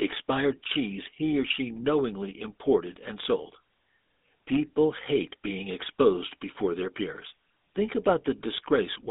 expired cheese he or she knowingly imported and sold. People hate being exposed before their peers. Think about the disgrace